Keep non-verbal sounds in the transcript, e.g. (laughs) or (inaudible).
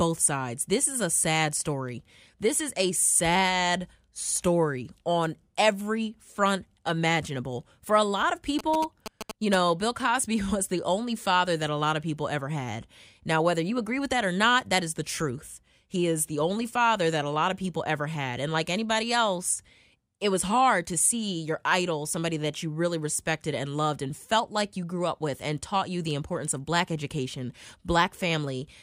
both sides. This is a sad story. This is a sad story on every front imaginable. For a lot of people, you know, Bill Cosby (laughs) was the only father that a lot of people ever had. Now, whether you agree with that or not, that is the truth. He is the only father that a lot of people ever had. And like anybody else, it was hard to see your idol, somebody that you really respected and loved and felt like you grew up with and taught you the importance of black education, black family,